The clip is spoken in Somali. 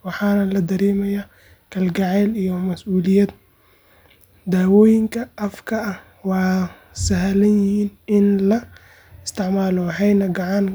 waxaana la dareemayaa kalgacayl iyo mas’uuliyad. Daawooyinka afka ah waa sahlan yihiin in la isticmaalo waxayna gacan